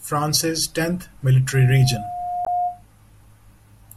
France's tenth military region.